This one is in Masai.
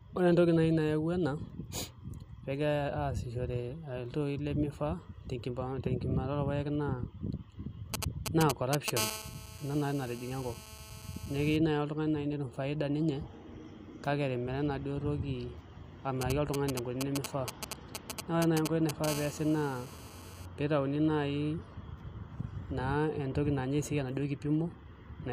Ore entoki naai nayau ena pee egirai aasishore iltoi lemifaa tenkipimata orpaek naa corruption ena naatoi natijing'a enkop neeku ekeyieu naai oltung'ani netum faida ninye kake etimira enaduo toki amiraki oltung'ani tenkoitoi nemifaa naa ore naai enkoitoi naifaa pee eesi naa piitauni naai entoki naa ninye eesieki enaduo kipimo